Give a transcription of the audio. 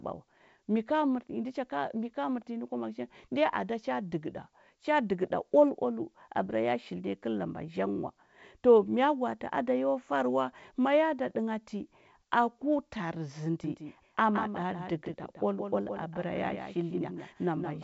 wa mika mika mɚrtinyi nɚ kwamaksha ndiya ada cha dɚgɚɗa cha dɚgɚɗa ual ualɚu abɚra ya ya shili nanyi kɚl lamba zhang ngwa to mya gwa’ati ado yo fari wa? Ma ya da ɗɚnghati, aku tarɚ zɚndi amaɗa dɚgɚɗa ual ual abɚra ya shili na lamba